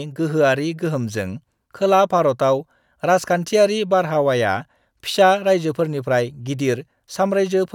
गोहोआरि गोहोमजों खोला-भारताव राजखान्थियारि बारहावाया फिसा रायजोफोरनिफ्राय गिदिर साम्रायजोफोरनिसिम